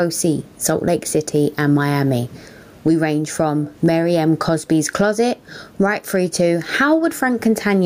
OC, Salt Lake City, and Miami. We range from Mary M. Cosby's closet right through to how would Frank Catania